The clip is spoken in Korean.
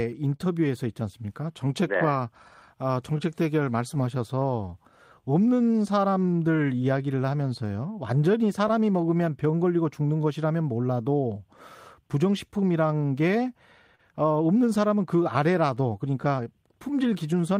인터뷰에서 있지 않습니까? 정책과 네. 아, 정책 대결 말씀하셔서 없는 사람들 이야기를 하면서요. 완전히 사람이 먹으면 병 걸리고 죽는 것이라면 몰라도 부정식품이란 게 어, 없는 사람은 그 아래라도 그러니까 품질 기준선의